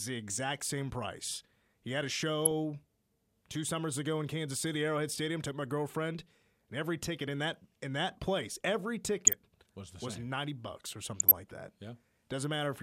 the exact same price. He had a show two summers ago in Kansas City, Arrowhead Stadium. Took my girlfriend, and every ticket in that in that place, every ticket was the was same. ninety bucks or something like that. Yeah, doesn't matter if